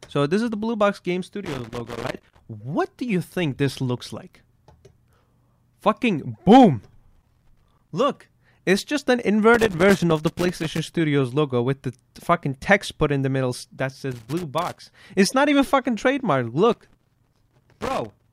So this is the Blue Box Game Studios logo, right? What do you think this looks like? Fucking boom! Look, it's just an inverted version of the PlayStation Studios logo with the fucking text put in the middle that says Blue Box. It's not even fucking trademark. Look, bro,